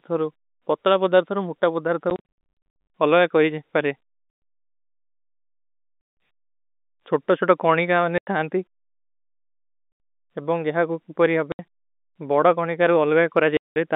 ଭୂ, ପତ୍ରା ପାର୍ଟିକଲ ଭୂ, ମୁଟା ପାର୍ଟିକଲ ଭୂ ଅଲଗା କରୀ ଜାଏଚୀ, ଛୋଟୋ ଛୋଟୋ କାଣିକା ଥାନତୀ, ଏବଂ ଗହା କୁପରୀ ଆପେ ବଡା କାଣିକା ରୂ ଅଲଗା କରା ଜାଏଚୀ,